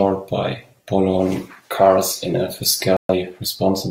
by Poloncarz in a fiscally responsible